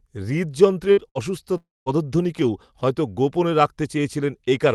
হৃদযন্ত্রের, অসুস্থতার পদধ্বনিকেও, হয়তো গোপন রাখতে চেয়েছিলেন, এ